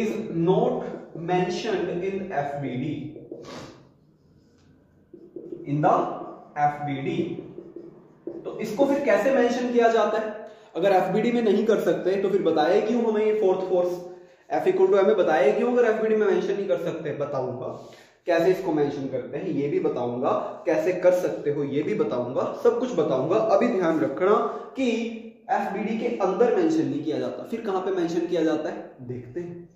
is not mentioned in F B D in the F B D तो इसको फिर कैसे मेंशन किया जाता है अगर एफबीडी में नहीं कर सकते तो फिर बताए क्यों हमें ये fourth force F equal to हमें बताए क्यों अगर एफबीडी में मेंशन नहीं कर सकते बताऊंगा कैसे इसको मेंशन करते हैं ये भी बताऊंगा कैसे कर सकते हो ये भी बताऊंगा सब कुछ बताऊंगा अभी ध्यान रखना कि एफबीडी के अंदर मेंशन नहीं किया जाता फिर कहां पे मेंशन किया जाता है देखते हैं